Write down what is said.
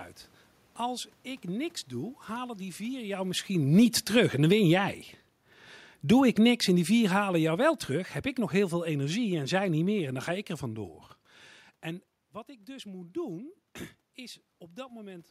vooruit. Als ik niks doe, halen die vier jou misschien niet terug. En dan win jij. Doe ik niks en die vier halen jou wel terug, heb ik nog heel veel energie en zij niet meer. En dan ga ik er vandoor. En wat ik dus moet doen, is op dat moment